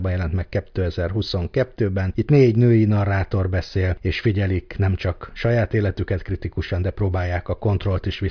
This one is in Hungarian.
jelent meg 2022-ben. Itt négy női narrátor beszél, és figyelik nem csak saját életüket kritikusan, de próbálják a kontrollt is